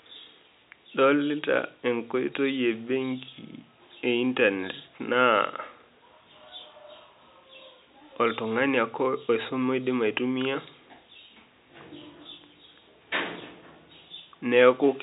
idolita enkoitoi e benki e internet naa , oltungani ake oisume oidim aitumia neeku